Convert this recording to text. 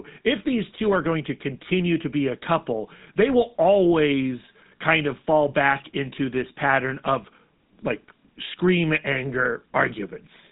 If these two are going to continue to be a couple, they will always kind of fall back into this pattern of like scream anger arguments.